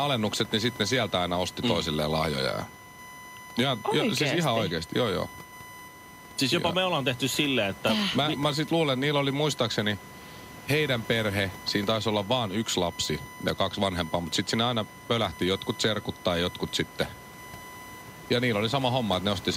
alennukset, niin sitten sieltä aina osti mm. toisilleen lahjoja. Ja, ja, ja siis ihan oikeasti, joo joo. Siis jopa ja. me ollaan tehty silleen, että... Mä, mä sitten luulen, niillä oli muistaakseni heidän perhe, siinä taisi olla vaan yksi lapsi ja kaksi vanhempaa, mutta sitten siinä aina pölähti jotkut serkut tai jotkut sitten ja niillä oli sama homma, että ne osti